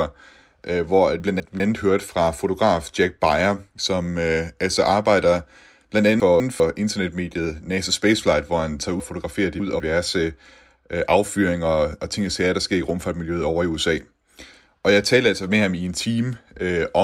øh, hvor vi blandt andet hørte fra fotograf Jack Beyer, som øh, altså arbejder blandt andet for internetmediet NASA Spaceflight, hvor han tager ud og fotograferer diverse øh, affyringer og, og ting og sager, der sker i rumfartmiljøet over i USA. Og jeg talte altså med ham i en time øh,